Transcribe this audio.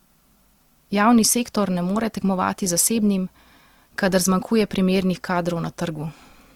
Javni sektor ne more tekmovati z zasebnim, kadar zmanjkuje primernih kadrov na trgu.